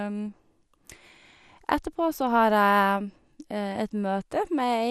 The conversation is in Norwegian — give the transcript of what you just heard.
Etterpå så har jeg et møte med ei